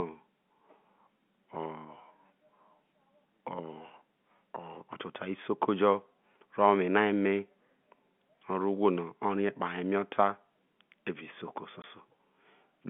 o oh oh oto to isoko po owina eme no arro ohwo no orie kpuhe eme eba evao isoko soso